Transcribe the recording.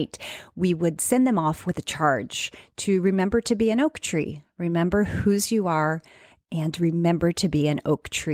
we would send them off with a charge to remember to be an oak tree, remember whose you are, and remember to be an oak tree